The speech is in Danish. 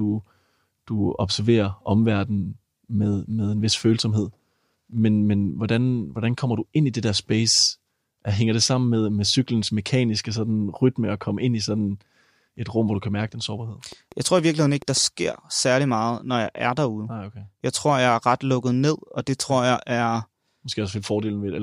du, du observerer omverdenen med, med en vis følsomhed men, men hvordan, hvordan kommer du ind i det der space? Hænger det sammen med, med cyklens mekaniske sådan, rytme at komme ind i sådan et rum, hvor du kan mærke den sårbarhed? Jeg tror i virkeligheden ikke, der sker særlig meget, når jeg er derude. Ah, okay. Jeg tror, jeg er ret lukket ned, og det tror jeg er... Måske også fordelen ved eller